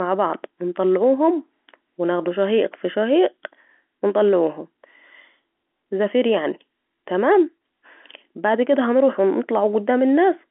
مع بعض و نطلعهم و ناخد شهيق في شهيقو نطلعهم زفير يعني تمام بعد كده هنروح نطلعوا قدام الناس